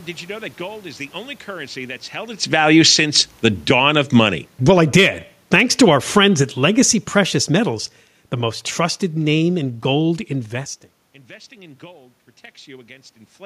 did you know that gold is the only currency that's held its value since the dawn of money? Well, I did. Thanks to our friends at Legacy Precious Metals, the most trusted name in gold investing. Investing in gold protects you against